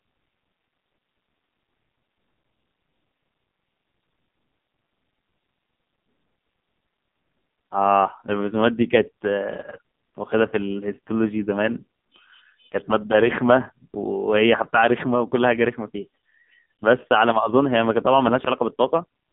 اه الرسومات دي كانت آه، كنت واخدها في الهيستولوجي زمان كانت مادة رخمة و- وهي بتاع رخمة وكل حاجة رخمة فيها بس على ما اظن هي ما- طبعا ملهاش علاقه بالطاقه